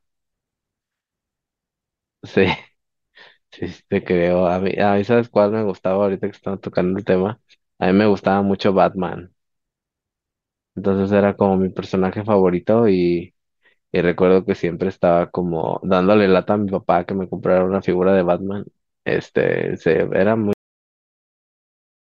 Sí, sí, sí te creo. A mí, a mí, ¿sabes cuál me gustaba ahorita que estaba tocando el tema? A mí me gustaba mucho Batman. Entonces era como mi personaje favorito y, y recuerdo que siempre estaba como dándole lata a mi papá que me comprara una figura de Batman. Este, se, era muy...